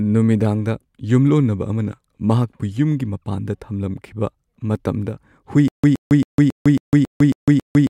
ꯅꯨꯃꯤꯗꯥꯡꯗ ꯌꯨꯝꯂꯣꯟꯅꯕ ꯑꯃꯅ ꯃꯍꯥꯛꯄꯨ ꯌꯨꯝꯒꯤ ꯃꯄꯥꯟꯗ ꯊꯝꯂꯝꯈꯤꯕ ꯃꯇꯝꯗ ꯍꯨꯏ